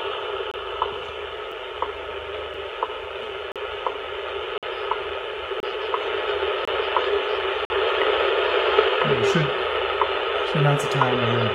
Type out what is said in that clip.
should, should announce the time right